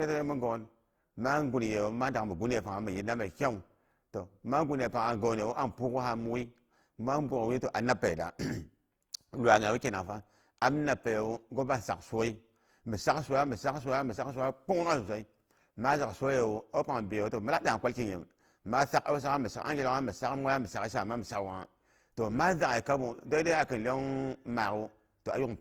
sarai, mi ghon, ma gun yeyei wu ma dang mi ghn yepangha nin yir hing mai kyau. Toh ma gun ye pang a ghonewu amipuuk hinami wui ma buuk wui yu to ahnapeiyit da. Lwai nyayewu kenanfa, am napeiyiwu, gupba saksoi, misak soya mi sak soya, pungnungha sosai. Maa zak soyiwu. Au pang biyi wu toh mi lak deiyong piki nyim. Maa sak au sa'gha, mi sak angilongha, mi sak moi ya mi sak shaama, mi sak wangha. Toh ma zak'ghe kabu, daidai akin iyon maak'u toh ayuk mipi